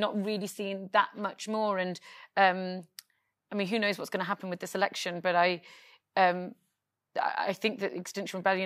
not really seen that much more. And um, I mean, who knows what's going to happen with this election? But I, um, I think that Extinction Rebellion